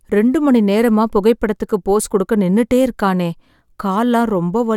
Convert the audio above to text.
ரெண்டு மணி நேரமா புகைப்படத்துக்கு போஸ் கொடுக்க நின்னுட்டே இருக்கானே கால்லாம் ரொம்ப